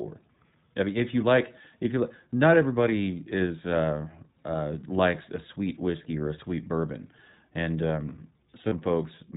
for. I mean, if you like, if you like, not everybody is uh, uh, likes a sweet whiskey or a sweet bourbon, and um, some folks,